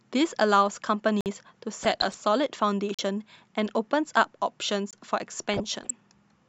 this allows companies to set a solid foundation and opens up options for expansion